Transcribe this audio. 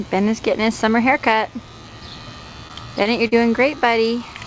Ben is getting his summer haircut. Bennett, you're doing great, buddy.